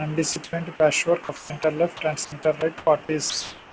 undisciplined patchwork of center-left and center-right parties.